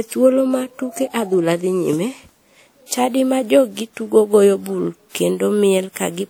thuolo ma tuke mag adhula dhi nyime, chadi ma joggi tugo goyo bul kendo miel ka